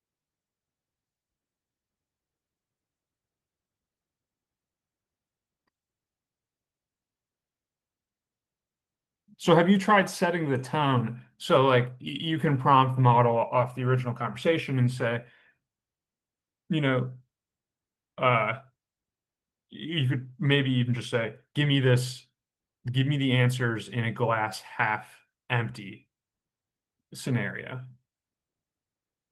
So have you tried setting the tone? So like y- you can prompt the model off the original conversation and say, you know, uh, you could maybe even just say, give me this, give me the answers in a glass half empty scenario.